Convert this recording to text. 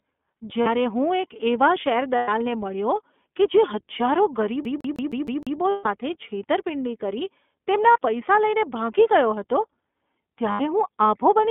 જ્યારે હું એક એવા શેરદલાલને મળ્યો કે જે હજારો ગરીબો સાથે છેતરપિંડી કરી તેમના પૈસા લઈને ભાગી ગયો હતો, ત્યારે હું આભો બની